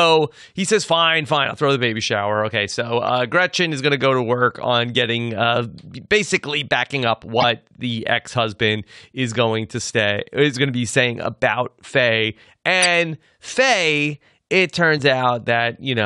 So he says, fine, fine, I'll throw the baby shower. Okay. So uh, Gretchen is going to go to work on getting uh, basically backing up what the ex husband is going to stay, is going to be saying about Faye. And Faye it turns out that you